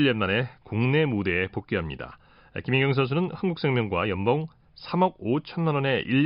만에 국내 무대에 복귀합니다. 김현경 선수는 한국생명과 연봉 3억 5천만 원에 1년